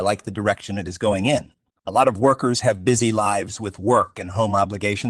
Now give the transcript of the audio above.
like the direction it is going in. A lot of workers have busy lives with work and home obligations,